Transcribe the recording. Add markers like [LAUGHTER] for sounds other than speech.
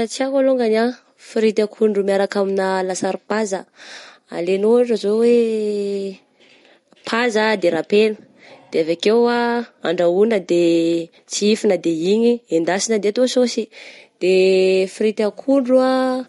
tiako alongany ah, frity akondro miaraka amigna lasary paza ah, alainao ohatra izao hoe [NOISE] paza de rapegna, de avy akeo handrahoana de tsihifigna de igny endasina de atao sôsy, de frity akondro ah,